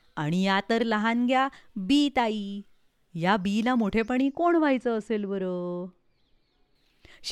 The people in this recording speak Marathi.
आणि या तर लहान घ्या बी ताई या बीला मोठेपणी कोण व्हायचं असेल बरं